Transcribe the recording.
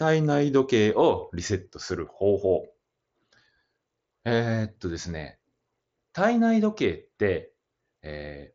体内時計をリセットする方法。えー、っとですね、体内時計って、え